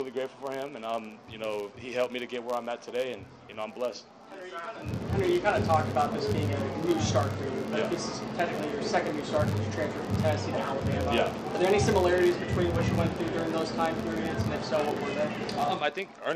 grateful for him, and I'm you know he helped me to get where I'm at today, and you know I'm blessed. Hunter, you kind of talked about this being a new start for you, but yeah. this is technically your second new start because you transferred from Tennessee to Alabama. Yeah. Are there any similarities between what you went through during those time periods, and if so, what were they? Um, I think